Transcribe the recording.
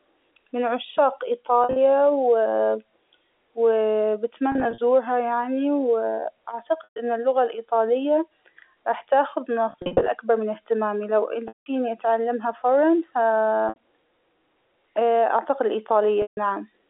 من عشاق إيطاليا ، وااا وااا بتمنى أزورها يعنى ، وااا أعتقد أن اللغة الإيطالية راح تاخد النصيب الأكبر من أهتمامى ، لو ان لو فينى أتعلمها فوراً ، أعتقد الإيطالية نعم.